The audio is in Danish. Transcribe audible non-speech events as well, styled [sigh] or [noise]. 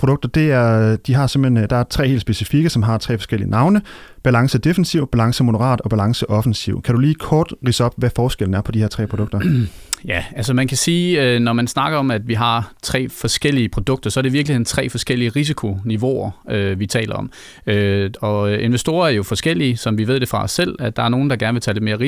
produkter, det er, de har simpelthen, øh, der er tre helt specifikke, som har tre forskellige navne. Balance defensiv, balance moderat og balance offensiv. Kan du lige kort rise op, hvad forskellen er på de her tre produkter? [clears throat] Ja, altså man kan sige, øh, når man snakker om, at vi har tre forskellige produkter, så er det virkelig tre forskellige risikoniveauer, øh, vi taler om. Øh, og investorer er jo forskellige, som vi ved det fra os selv, at der er nogen, der gerne vil tage lidt mere